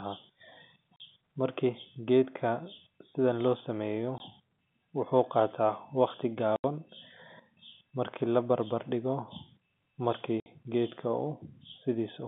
lahay, marki gedka sidhan lo sameya wuxu qata waqti gaban marki labarbar digu marki gedka sidhisa